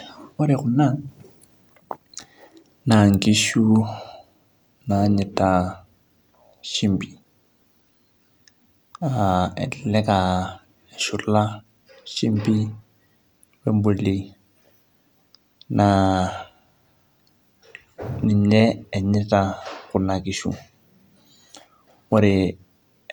Ore Kuna, naa inkishu naanyaita shumbi, elelek eahula shumbi we embolioi naa ninye enyaita Kuna kishu, ore